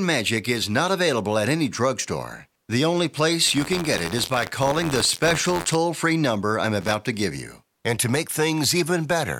Magic is not available at any drugstore. The only place you can get it is by calling the special toll free number I'm about to give you. And to make things even better,